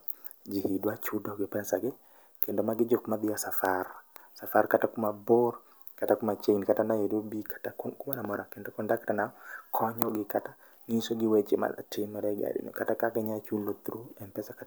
ji dwa chudo gi pesa gi. kendo magi jok madhie e safar. Safar kata kumabor kata kumachiegni kata Nairobi kata kumoramora, kendo kondakta no konyogi kata nyisoi weche matimre e gari no, kata ka ginyalo chudo through kata